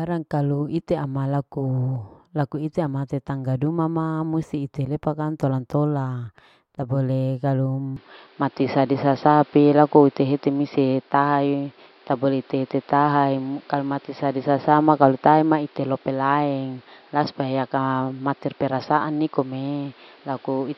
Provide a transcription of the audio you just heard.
Barang kalu ite ama laku laku ite ama tetangga duma ma musti ite lepa kang ntola ntola tabole kalu mati sadi sasapi laku ite hete mise etahae tabole ite tetahae kalu mati sadi sasama kalu tahae ma ite lope laeng. La supaya kan mater perasaan nikome laku ite